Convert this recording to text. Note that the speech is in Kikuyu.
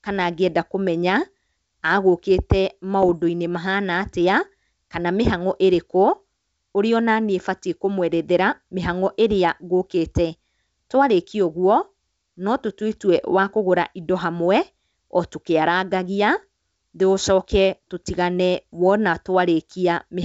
kana ngĩenda kũmenya, agũkĩte maũndũ-inĩ mahana atĩa, kana mĩhango ĩrĩkũ, ũrĩa onaniĩ batiĩ kũmwerethera mĩhango ĩrĩa ngũkĩte, twarĩkia ũguo, no totue itue rĩa kũgũra indo hamwe, o tukĩarangagia, tũcoke tũtigane wona twarĩkia